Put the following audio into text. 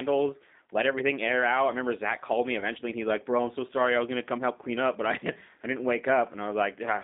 candles, let everything air out. I remember Zach called me eventually and he's like, Bro, I'm so sorry, I was gonna come help clean up, but I I didn't wake up and I was like, "Yeah,